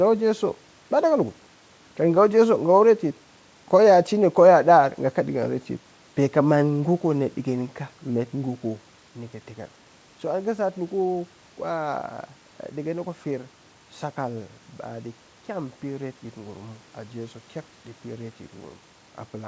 ku jesu ba dɨkɨlukut kat nga ku jesu nga ku retyit, koya cini koya ɗaar nga ka ɗikɨn mu retyit pe ka maan ngu ku ɗikɨn ka met ngu ni kɨtekel. So an sat ku kwa ku ɗekɛna ku firr sakal ba ɗi kyam pe retyit ngurum muw a jesu kyek ɗi pe retyit ngurum a palang.